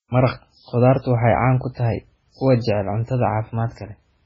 Maraq khudaartu waxay caan ku tahay kuwa jecel cuntada caafimaadka leh.